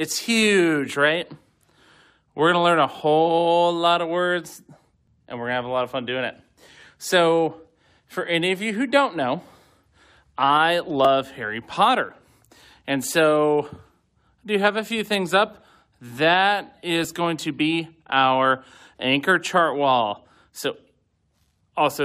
It's huge, right? We're going to learn a whole lot of words and we're going to have a lot of fun doing it. So, for any of you who don't know, I love Harry Potter. And so I do have a few things up. That is going to be our anchor chart wall. So also